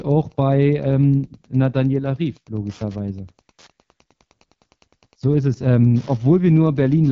auch bei ähm, Nathaniel Arif, logischerweise. So ist es. Ähm, obwohl wir nur